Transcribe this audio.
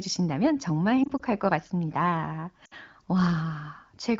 주신다면 정말 행복할 것 같습니다. 와,